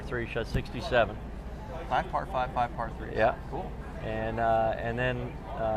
three, shot 67. Five par five, five par three. Yeah. Cool. And uh, and then